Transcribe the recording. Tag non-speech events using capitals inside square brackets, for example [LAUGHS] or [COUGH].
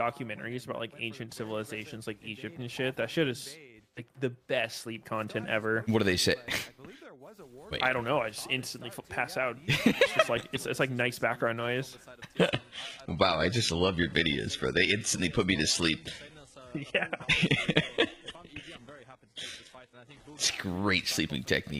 documentaries about like ancient civilizations, like Egypt and shit? That shit is like the best sleep content ever. What do they say? [LAUGHS] Wait. I don't know. I just instantly pass out. [LAUGHS] it's just like it's, it's like nice background noise. [LAUGHS] wow, I just love your videos, bro. They instantly put me to sleep. [LAUGHS] Yeah. it's great sleeping technique.